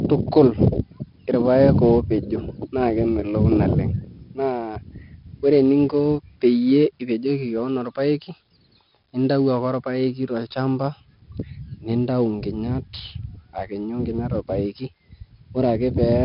tukul irpaek oopejo naa kemelok oleng naa ore eninko peyie ipejoki kewon orpaeki intau ake orpaeki tolchamba nintau nkinyat akinyu nkinyat torpaeki Ore ake